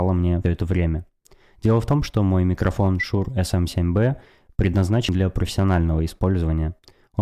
мне все это время. Дело в том, что мой микрофон Shure SM7B предназначен для профессионального использования –